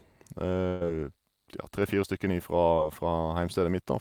Tja, tre fire stykker ifra fra heimstedet mitt, da,